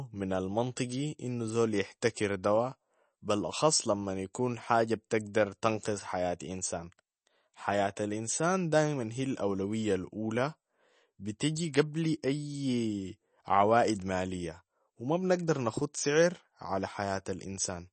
من المنطقي انو زول يحتكر دواء بلاخص لما يكون حاجة بتقدر تنقذ حياة انسان. حياة انسان دايما هي الاولوية الاولى، بتجي قبل اي عوائد مالية و ما بنقدر نخت سعر على حياة الانسان.